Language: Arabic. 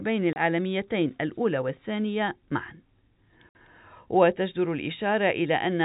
الحربين العالميتين الأولى والثانية معا وتجدر الإشارة إلى أن